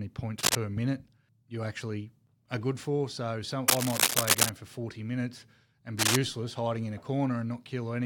points per minute you actually are good for. So some I might play a game for 40 minutes and be useless, hiding in a corner and not kill